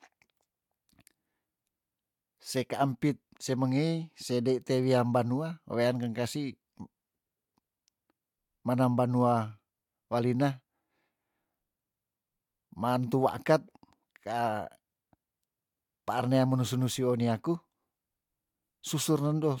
se kaampit se mengei se dei te wiam banua wean keng kasi manam banua walina maantu waakat ka paar nea menusu nusui wooni yaku suser nendo